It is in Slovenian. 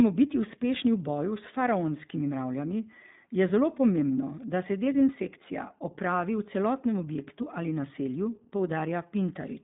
biti uspešni v boju s faraonskimi mravljami, je zelo pomembno, da se dezinsekcija opravi v celotnem objektu ali naselju, poudarja Pintarič.